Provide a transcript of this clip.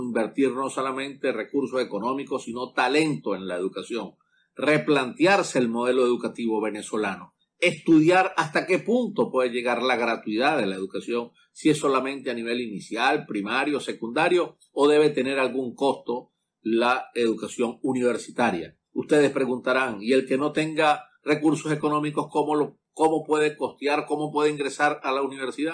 invertir no solamente recursos económicos, sino talento en la educación, replantearse el modelo educativo venezolano, estudiar hasta qué punto puede llegar la gratuidad de la educación, si es solamente a nivel inicial, primario, secundario, o debe tener algún costo la educación universitaria. Ustedes preguntarán, ¿y el que no tenga recursos económicos, cómo, lo, cómo puede costear, cómo puede ingresar a la universidad?